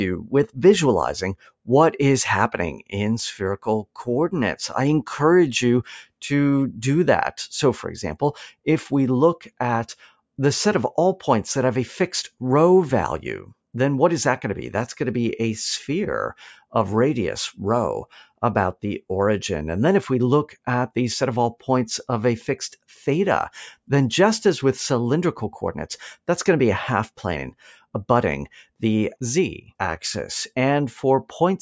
you with visualizing what is happening in spherical coordinates. I encourage you to do that. So, for example, if we look at the set of all points that have a fixed rho value, then what is that going to be? That's going to be a sphere of radius rho about the origin. And then if we look at the set of all points of a fixed theta, then just as with cylindrical coordinates, that's going to be a half plane abutting the z axis. And for points